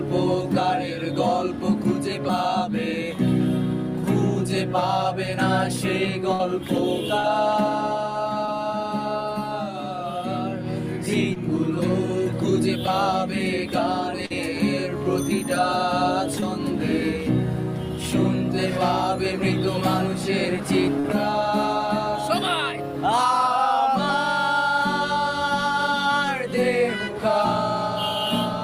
গানের গল্প যে পাবে না সেই গল্পকার দিনগুলো খুঁজে পাবে গানের প্রতিটা ছন্দে শুনতে পাবে মৃত মানুষের চিত্র সময় আমার দেবকা